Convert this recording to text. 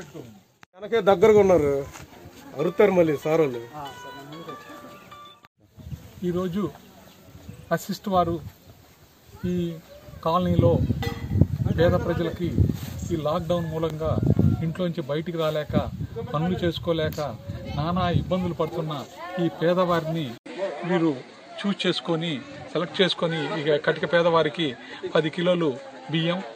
దగ్గరగా ఉన్నారు అరుతారు మళ్ళీ సార్ వాళ్ళు ఈరోజు అసిస్ట్ వారు ఈ కాలనీలో పేద ప్రజలకి ఈ లాక్డౌన్ మూలంగా ఇంట్లోంచి బయటికి రాలేక పనులు చేసుకోలేక నానా ఇబ్బందులు పడుతున్న ఈ పేదవారిని మీరు చూస్ చేసుకొని సెలెక్ట్ చేసుకొని ఇక కటిక పేదవారికి పది కిలోలు బియ్యం